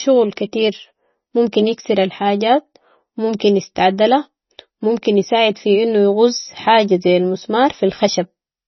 شغل كتير، ممكن يكسر الحاجات ممكن يستعدلها و ممكن يساعد في انو يغز حاجة زي المسمار في الخشب